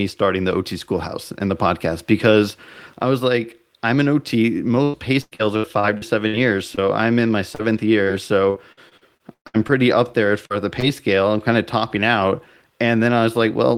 me starting the ot schoolhouse and the podcast because i was like i'm an ot most pay scales are five to seven years so i'm in my seventh year so I'm pretty up there as far as the pay scale. I'm kind of topping out. And then I was like, well,